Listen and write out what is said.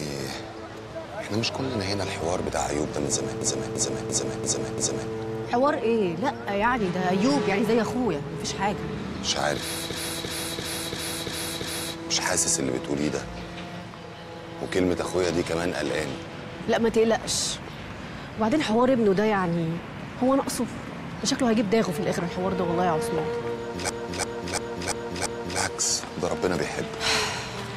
احنا مش كلنا هنا الحوار بتاع ايوب ده من زمان حوار ايه لا يعني ده ايوب يعني زي اخويا مفيش حاجه مش عارف مش حاسس اللي بتقوليه ده وكلمه اخويا دي كمان قلقان لا ما تقلقش وبعدين حوار ابنه ده يعني هو ناقصه شكله هيجيب داغه في الاخر الحوار ده والله يا عثمان بالعكس ده ربنا بيحبه